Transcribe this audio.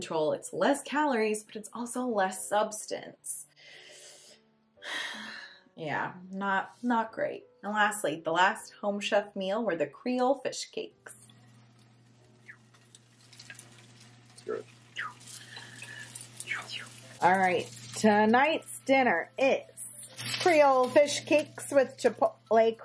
control. It's less calories, but it's also less substance. yeah, not, not great. And lastly, the last home chef meal were the Creole fish cakes. All right, Tonight's dinner is Creole fish cakes with chipotle